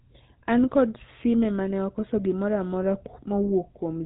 an kod sime mane okoso gimoro amora mowuok kuom